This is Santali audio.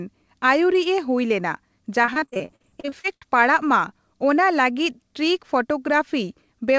ᱟᱹᱭᱩᱨᱤᱡᱼᱮ ᱦᱩᱭ ᱞᱮᱱᱟ ᱡᱟᱦᱟᱸᱛᱮ ᱮᱯᱷᱮᱠᱴ ᱯᱟᱲᱟᱜ ᱢᱟ ᱚᱱᱟ ᱞᱟᱹᱜᱤᱫ ᱴᱨᱤᱠ ᱯᱷᱳᱴᱳᱜᱨᱟᱯᱷᱤᱭ